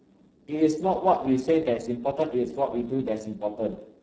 it is not what we say that's important it's what we do that's important